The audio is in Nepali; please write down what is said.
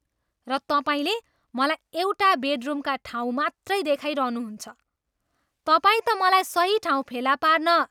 र तपाईँले मलाई एउटा बेडरुमका ठाउँ मात्रै देखाइरहनु हुन्छ। तपाईँ त मलाई सही ठाउँ फेला पार्न